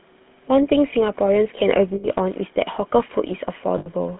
one thing Singaporeans can agree on is that hawker food is affordable